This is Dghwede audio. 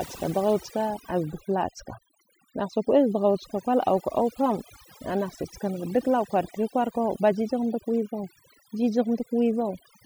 laəchka dghau chka azdaflaəcha nahcha kuəil zdghau chka kuɗil auka aukam anahcha chkanva dukla. a kwartrikwarkau bajijhanda kwivau jijghanda kwivau